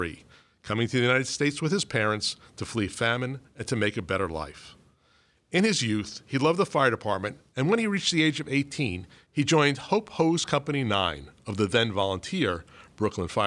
coming to the United States with his parents to flee famine and to make a better life. In his youth, he loved the fire department, and when he reached the age of 18, he joined Hope Hose Company 9 of the then volunteer Brooklyn Fire